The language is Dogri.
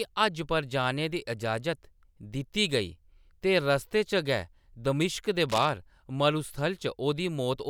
हज पर जाने दी इजाज़त दित्ती गेई ते रस्ते च गै दमिश्क दे बाह्‌‌र मरूस्थल च ओह्‌‌‌दी मौत